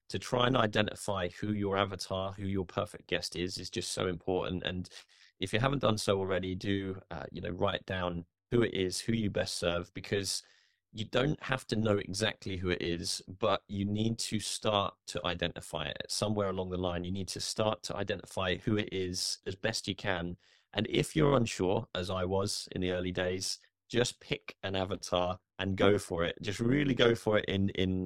to try and identify who your avatar, who your perfect guest is, is just so important. And if you haven't done so already, do uh, you know write down who it is, who you best serve, because you don't have to know exactly who it is, but you need to start to identify it somewhere along the line. You need to start to identify who it is as best you can. And if you're unsure, as I was in the early days, just pick an avatar and go for it just really go for it in in